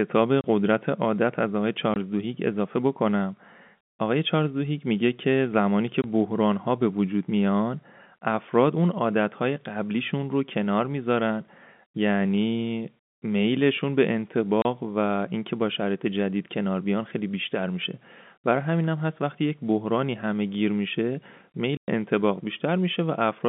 کتاب قدرت عادت از آقای چارلز دوهیک اضافه بکنم آقای چارلز دوهیک میگه که زمانی که بحران ها به وجود میان افراد اون عادتهای قبلیشون رو کنار میذارن یعنی میلشون به انتباق و اینکه با شرط جدید کنار بیان خیلی بیشتر میشه برای همینم هم هست وقتی یک بحرانی همه گیر میشه میل انتباق بیشتر میشه و افراد